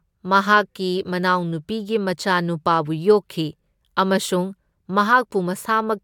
ꯃꯍꯥꯛꯀꯤ ꯃꯅꯥꯎꯅꯨꯄꯤꯒꯤ ꯃꯆꯥꯅꯨꯄꯥꯕꯨ ꯌꯣꯛꯈꯤ ꯑꯃꯁꯨꯡ ꯃꯍꯥꯛꯄꯨ ꯃꯁꯥꯃꯛꯀꯤ